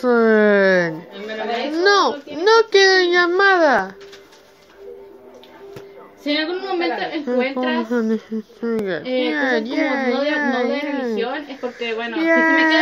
assassin. No, no quiero llamada. Si en algún momento encuentras eh, cosas como no de, no de religión, es porque, bueno, si se me queda